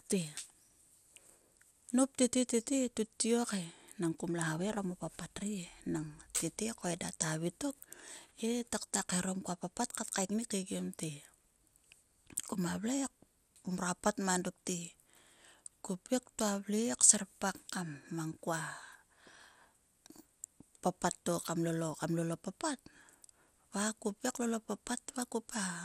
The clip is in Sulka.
te nop tete e kut tiok he nang kum la havai orom o papat ri e nang tete ko eda thavai tok he tkat kaeharom kua papat kaek nik te kuma vle kum mrua pat ma dok te kupe ktua vle he kserpak mang kua papat to kam lol o papat va kupe lol o papat va kupa